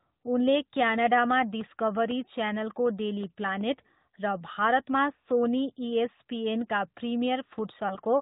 उनले क्यानाडामा डिस्कभरी च्यानलको डेली प्लानेट र भारतमा सोनी इएसपिएनका प्रिमियर फुटसलको